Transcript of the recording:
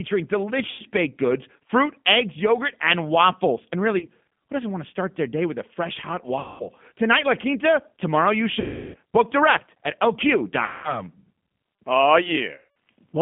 featuring delicious baked goods, fruit, eggs, yogurt, and waffles. And really, who doesn't want to start their day with a fresh hot waffle? Tonight, La Quinta, tomorrow you shine. Book direct at lq.com. Oh, yeah.